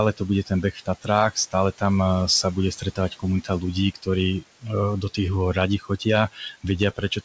to bude ten beh v Tatrách, stále tam eh, sa bude stretávať komunita ľudí, ktorí eh, do tých hôr radi chodia, vedia prečo tam